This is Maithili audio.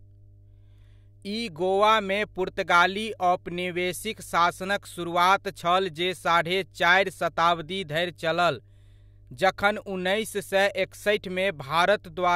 ई गोवामे पुर्तगाली औपनिवेशिक शासनक शुरुआत छल जे साढ़े चारि शताब्दी धरि चलल जखन उन्नैस सय एकसठमे भारत द्वारा